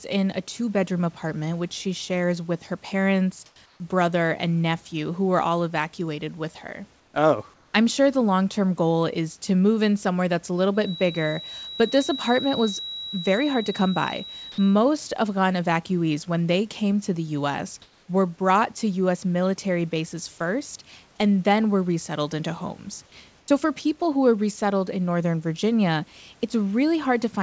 in a two bedroom apartment, which she shares with her parents, brother, and nephew, who were all evacuated with her. Oh. I'm sure the long term goal is to move in somewhere that's a little bit bigger, but this apartment was very hard to come by. Most Afghan evacuees, when they came to the US, were brought to US military bases first and then were resettled into homes. So, for people who were resettled in Northern Virginia, it's really hard to find